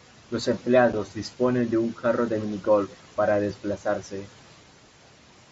Los empleados disponen de un carro de mini-golf para desplazarse.